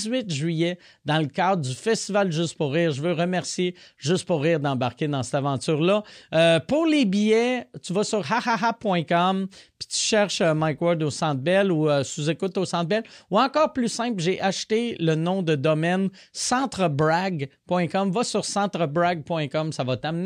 18 juillet, dans le cadre du Festival Juste pour Rire. Je veux remercier Juste pour Rire d'embarquer dans cette aventure-là. Euh, pour les billets, tu vas sur hahaha.com si tu cherches euh, Mike Ward au Centre Bell ou euh, sous-écoute au Centre Bell. Ou encore plus simple, j'ai acheté le nom de domaine centrebrag.com. Va sur centrebrag.com, ça va t'amener